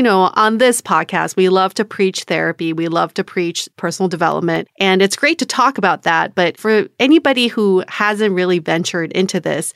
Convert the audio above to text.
know, on this podcast, we love to preach therapy, we love to preach personal development, and it's great to talk about that. But for anybody who hasn't really ventured into this,